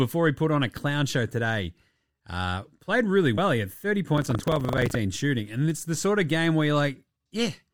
before he put on a clown show today, uh, played really well. He had 30 points on 12 of 18 shooting. And it's the sort of game where you're like, yeah,